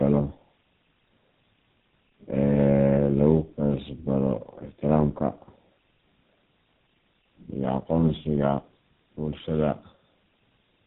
galo ee lagu kasbado ixtiraamka iyo aqoonsiga bulshada.